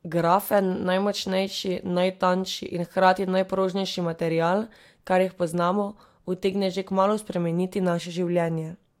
Grafen, najmočnejši, najtanjši in hkrati najprožnejši material, kar jih poznamo, utegne že kmalu spremeniti naše življenje.